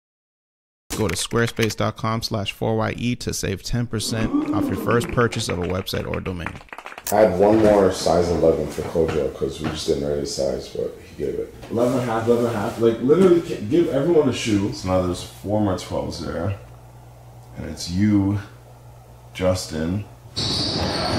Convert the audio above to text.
go to squarespace.com slash 4YE to save 10% off your first purchase of a website or domain. I had one more size 11 for Kojo because we just didn't write his size, but he gave it. 11 and a half, 11 and a half. Like, literally give everyone a shoe. So now there's four more 12s there. And it's you, Justin. So